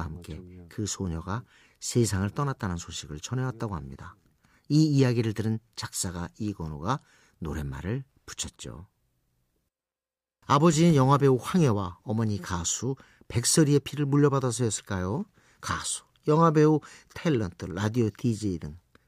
함께 그 소녀가 세상을 떠났다는 소식을 전해왔다고 합니다. 이 이야기를 들은 작사가 이건호가 노랫말을 붙였죠. 아버지는 영화배우 황해와 어머니 가수 백설이의 피를 물려받아서였을까요? 가수, 영화배우, 탤런트, 라디오 DJ 등